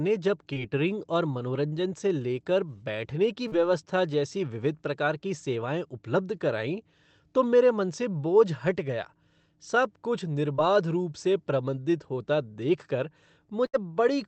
ने जब केटरिंग और मनोरंजन से लेकर बैठने की व्यवस्था जैसी विविध प्रकार की सेवाएँ उपलब्ध कराईं तो मेरे मन से बोझ हट गया, सब कुछ निर्बाध रूप से प्रबंधित होता देख कर मुझे बड़ी